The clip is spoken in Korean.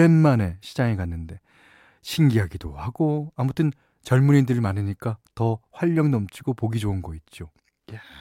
오랜만에 시장에 갔는데 신기하기도 하고 아무튼 젊은이들이 많으니까 더 활력 넘치고 보기 좋은 거 있죠. 이야.